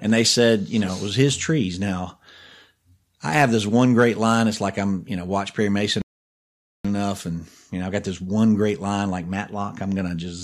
and they said, "You know, it was his trees now." I have this one great line. It's like I'm, you know, watch Perry Mason enough, and you know, I've got this one great line like Matlock. I'm gonna just